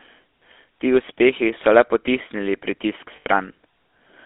Ti uspehi so le potisnili pritisk vstran.